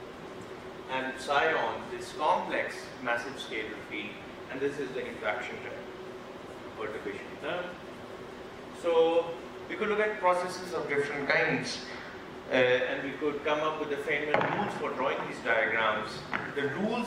and on this complex massive scalar field and this is the interaction term, perturbation term. So we could look at processes of different kinds uh, and we could come up with the Feynman rules for drawing these diagrams. The rules